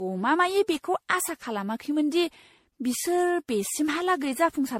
गमामायै बेखौ आसा खालामाखैमोन दि बिसोर बेसिमहालागै जाफुंसारगोन